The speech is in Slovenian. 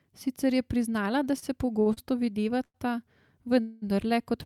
Sicer je priznala, da se pogosto videvata, vendar le kot